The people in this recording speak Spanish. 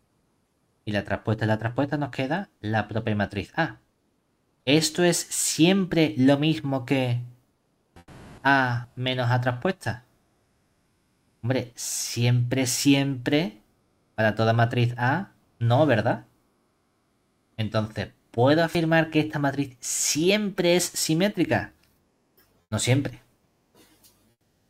y la traspuesta de la traspuesta nos queda la propia matriz A. Esto es siempre lo mismo que A menos A traspuesta. Hombre, siempre, siempre, para toda matriz A, no, ¿verdad? Entonces, ¿puedo afirmar que esta matriz siempre es simétrica? No siempre.